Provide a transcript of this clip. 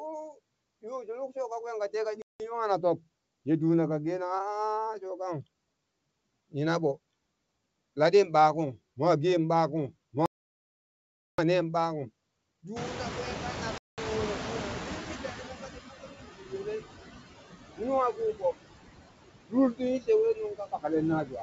yo luk sho kakwe ka teka nwana top ye duuna ka gena a- aaa sho kang yinaɓo latɗi ɓakung mwa geng ɓakung mo nen ɓakung duna kwe kanak wona funa yinshi ɓe nungka tin ɓaka lul biyele nwakoɓo, lul tin shewe nungka ɓakle na jwa